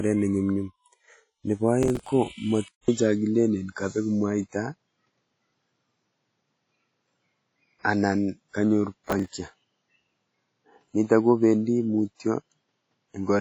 oret ne nyumnyum. Nebo oeng ko matinyei cho kilen kabeku mwaita anan kanyor puncture nitok obendi mutyo en